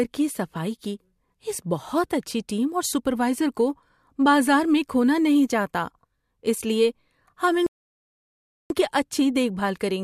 کی صفائی کی اس بہت اچھی ٹیم اور سپروائزر کو بازار میں کھونا نہیں چاہتا۔ اس لیے ہم ان کی اچھی دیکھ بھال کریں